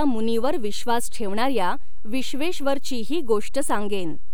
मुनीवर विश्वास ठेवणार्या विश्वेश्वरचीही गोष्ट सांगेन.